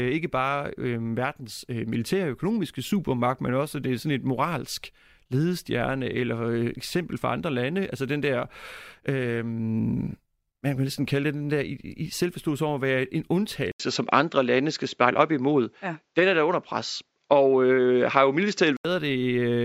øh, ikke bare øh, verdens øh, militære økonomiske supermagt, men også det er sådan et moralsk ledestjerne eller øh, eksempel for andre lande. Altså den der... Øh, man kan næsten kalde det den der i, i selvforståelse over at være en undtagelse, som andre lande skal spejle op imod. Ja. Den er der under pres, og øh, har jo mildest talt været det... Øh,